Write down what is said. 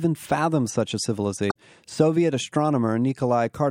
even fathom such a civilization, Soviet astronomer Nikolai